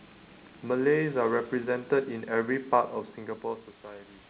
Malays are represented in every part of Singapore society